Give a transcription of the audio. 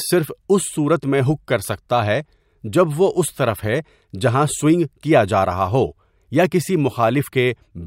صرف اس صورت میں ہک کر سکتا ہے جب وہ اس طرف ہے جہاں سوئنگ کیا جا رہا ہو یا کسی مخالف کے